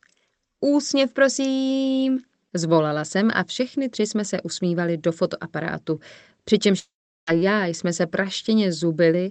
Úsměv, prosím! Zvolala jsem a všechny tři jsme se usmívali do fotoaparátu, Přičemž já jsme se praštěně zubili